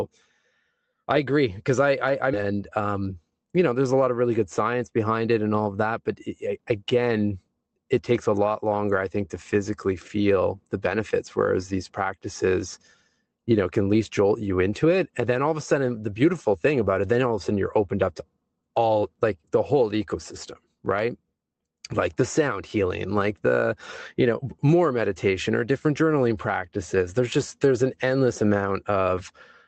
I agree because I, I, I and um, you know, there's a lot of really good science behind it and all of that. But it, again, it takes a lot longer, I think, to physically feel the benefits, whereas these practices, you know, can at least jolt you into it. And then all of a sudden, the beautiful thing about it, then all of a sudden, you're opened up to all like the whole ecosystem, right? like the sound healing like the you know more meditation or different journaling practices there's just there's an endless amount of